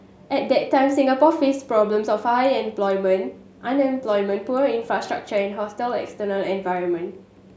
at that time Singapore faced problems of high employment unemployment poor infrastructure and hostile external environment